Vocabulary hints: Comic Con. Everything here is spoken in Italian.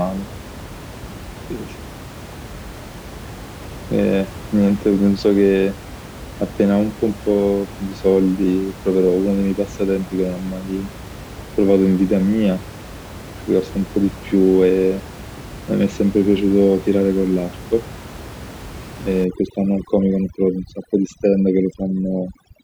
male. Sì, sì. Eh, niente, penso che Appena un po', un po' più di soldi, proverò uno dei miei passatempi che non ho mai provato in vita mia, perché costa un po' di più e a me è sempre piaciuto tirare con l'arco. E quest'anno al Comic Con ho trovato un sacco di stand che lo fanno